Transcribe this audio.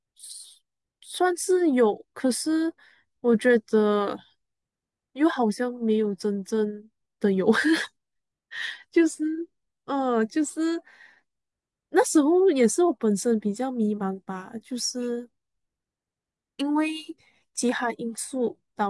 算是有，可是我觉得又好像没有真正的有，就是，呃，就是那时候也是我本身比较迷茫吧，就是因为其他因素导